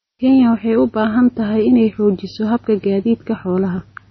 Kenya waxay u baahan tahay inay xoojiso habka gaadiidka xoolaha.